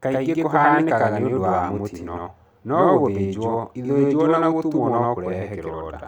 Kaingĩ kũhanĩkaga nĩundũ wa mũtino, no gũthinjo, Ithijũ na gũtumo no kũrehe kĩronda.